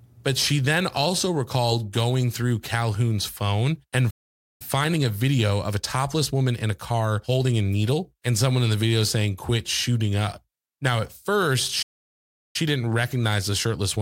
But she then also recalled going through Calhoun's phone and finding a video of a topless woman in a car holding a needle and someone in the video saying, quit shooting up. Now, at first, she didn't recognize the shirtless